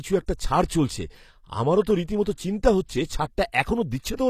কিছু একটা ছাড় চলছে। আমার তো রীতিমত চিন্তা হচ্ছে ছাড়টা এখনও দিচ্ছে তো